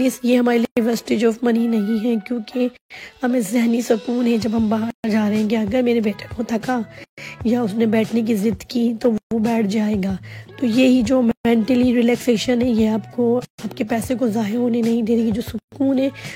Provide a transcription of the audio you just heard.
ये हमारे लिए वेस्टेज ऑफ मनी नहीं है क्योंकि हमें जहनी सुकून है जब हम बाहर जा रहे हैं कि अगर मेरे बेटे को थका या उसने बैठने की ज़िद की तो वो बैठ जाएगा तो यही जो मेंटली रिलैक्सेशन है ये आपको आपके पैसे को ज़ाहिर होने नहीं दे रही जो सुकून है